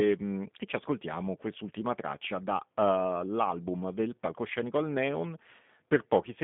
mm, e, ci ascoltiamo quest'ultima traccia dall'album eh, uh, del palcoscenico al neon per pochi